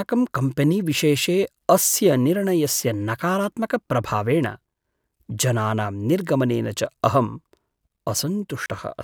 कम्पेनीविशेषे अस्य निर्णयस्य नकारात्मकप्रभावेण, जनानां निर्गमनेन च अहं असन्तुष्टः